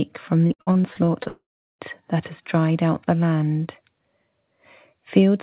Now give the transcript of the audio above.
break from the onslaught heat that has dried out the land. Fields